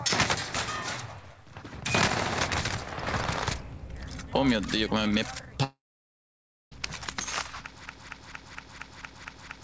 Oh mio dio, come mi è